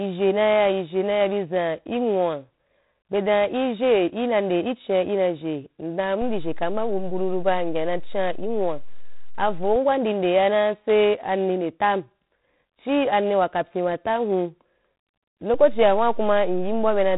i zhai na ya, i zhai na ya i bi zan i nwun be dam i zhai i na nde ki chia i na zhai ndan abu indi zhai ba mbururu ba in ya na chaa ki nwua avom wa indi nde yana sai ani nde tam chi ani wa kapyii wa tam u lokaci wa wua kuma ayim bua be na